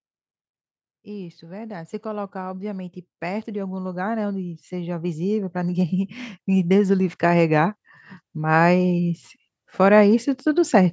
Isso, verdade. Se colocar, obviamente, perto de algum lugar, né, onde seja visível, para ninguém, ninguém Deus o livre carregar. Mas fora isso, tudo certo.